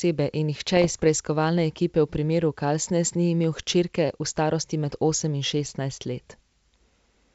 osebe in nihče iz preiskovalne ekipe v primeru Kalsnes ni imel hčerke v starosti med osem in šestnajst let.